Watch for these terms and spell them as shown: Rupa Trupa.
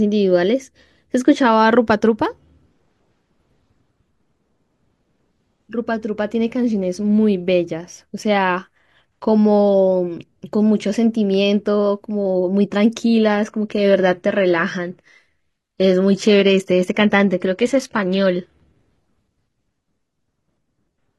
individuales. ¿Has escuchado a Rupa Trupa? Rupa Trupa tiene canciones muy bellas, o sea, como con mucho sentimiento, como muy tranquilas, como que de verdad te relajan. Es muy chévere este, este cantante, creo que es español.